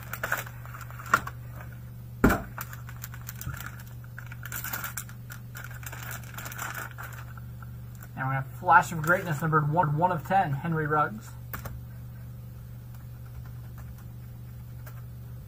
And we have Flash of Greatness, numbered 1 of 10, Henry Ruggs.